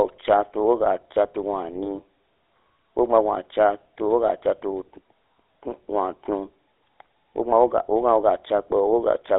chna tu woga chna tu gnunyi, woga chna tu woga chna tu gnu tnu, wogbma wogachna kpe